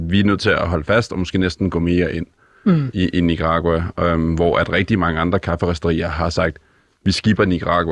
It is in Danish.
vi er nødt til at holde fast og måske næsten gå mere ind mm. i, i Nicaragua, øh, hvor at rigtig mange andre kafferisterier har sagt, vi skipper Nicaragua